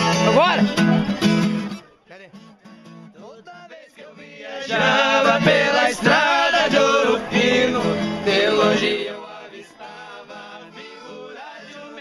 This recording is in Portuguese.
Agora? Pera aí. Toda vez que eu viajava pela estrada